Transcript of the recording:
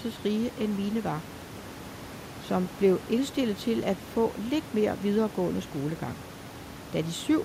indflydelsesrige end mine var, som blev indstillet til at få lidt mere videregående skolegang. Da de syv